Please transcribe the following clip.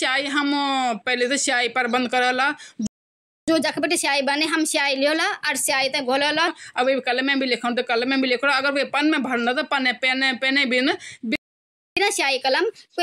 तरीका से